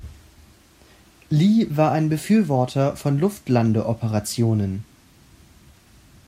Lee war ein Befürworter von Luftlandeoperationen.